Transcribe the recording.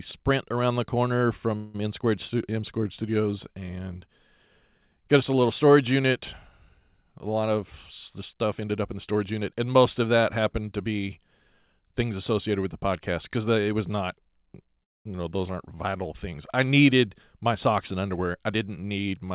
sprint around the corner from M Squared M Squared Studios and get us a little storage unit. A lot of the stuff ended up in the storage unit, and most of that happened to be things associated with the podcast because it was not mm, know those aren't vital things i needed my socks and underwear i didn't need